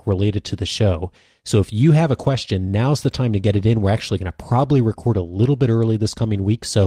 related to the show. So if you have a question, now's the time to get it in. We're actually going to probably record a little bit early this coming week. So